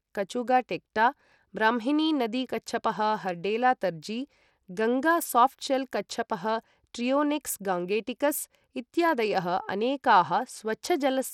Kachuga tecta , Brahmani नदी कच्छपः Hardella thurjii , Ganga softshell कच्छपः ट्रियोनिक्स् गाङ्गेटिकस् इत्यादयः अनेकाः स्वच्छजलस्य